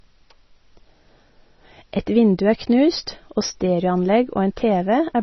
Et vindu er knust, og stereoanlegg og en tv er